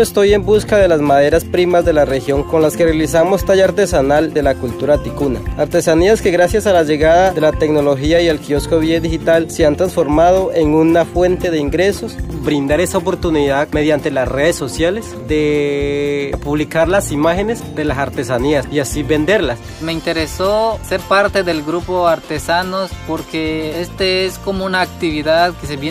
estoy en busca de las maderas primas de la región con las que realizamos talla artesanal de la cultura ticuna. Artesanías que gracias a la llegada de la tecnología y al kiosco vía digital se han transformado en una fuente de ingresos. Brindar esa oportunidad mediante las redes sociales de publicar las imágenes de las artesanías y así venderlas. Me interesó ser parte del grupo Artesanos porque este es como una actividad que se viene